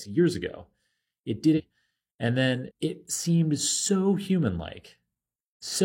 years ago. It did And then it seemed so human like, so